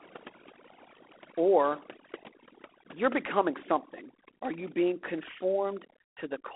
Or you're becoming something. Are you being conformed to the